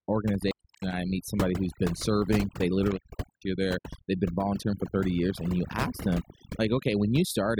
organization I meet somebody who's been serving. They literally there. They've been volunteering for 30 years and you ask them, like, okay, when you started,